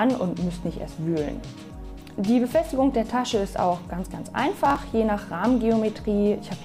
und müsst nicht erst wühlen. Die Befestigung der Tasche ist auch ganz, ganz einfach. Je nach Rahmengeometrie, ich habe hier